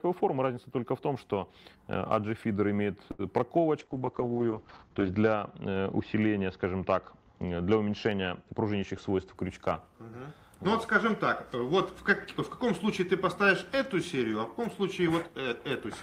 форму, разница только в том, что Аджи Фидер имеет проковочку боковую, то есть для усиления, скажем так, для уменьшения пружинящих свойств крючка. Угу. Ну вот скажем так, вот в, как, в каком случае ты поставишь эту серию, а в каком случае вот э, эту